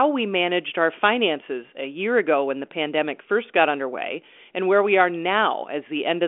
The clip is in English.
we managed our finances a year ago when the pandemic first got underway and where we are now as the end of